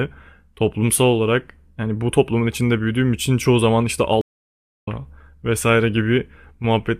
de toplumsal olarak yani bu toplumun içinde büyüdüğüm için çoğu zaman işte Allah Allah vesaire gibi muhabbetleri